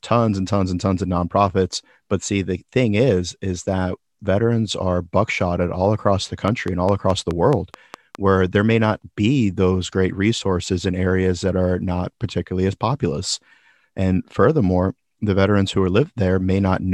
tons and tons and tons of nonprofits, but see, the thing is, is that veterans are buckshotted all across the country and all across the world, where there may not be those great resources in areas that are not particularly as populous. And furthermore, the veterans who are lived there may not